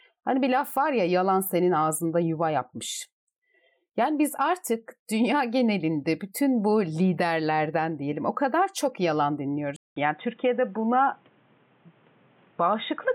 Hani bir laf var ya yalan senin ağzında yuva yapmış. Yani biz artık dünya genelinde bütün bu liderlerden diyelim o kadar çok yalan dinliyoruz ki yani Türkiye'de buna bağışıklık